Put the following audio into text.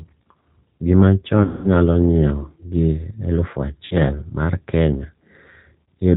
Gimachon inyalo nyiewo gi elufu achiel sani ok inyal nyiewo. Iyudo